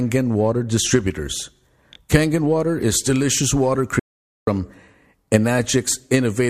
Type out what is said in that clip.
Kangen water distributors. Kangen water is delicious water created from Enagic's innovative